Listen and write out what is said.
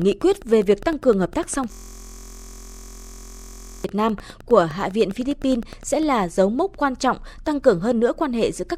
nghị quyết về việc tăng cường hợp tác song Việt Nam của Hạ viện Philippines sẽ là dấu mốc quan trọng tăng cường hơn nữa quan hệ giữa các